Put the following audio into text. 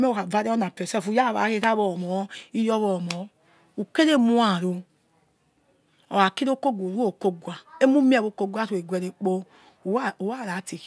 khukha khia si afe umie khi erawa omoi iyowa omor who ro okaguwa emumie okogua kpo ura rati kie